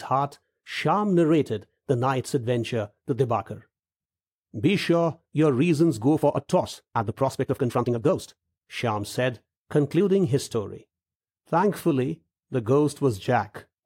Heart, Sham narrated the night's adventure to Debakar. Be sure your reasons go for a toss at the prospect of confronting a ghost, Sham said, concluding his story. Thankfully, the ghost was Jack,